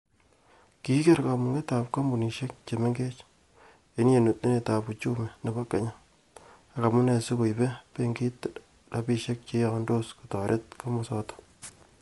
Kikigeer kamugeetab kompunisiek che mengech, en yetunetab uchumi nebo kenya ak amune sikoibe benkit rabinik cheiyondos kotoret komosoton.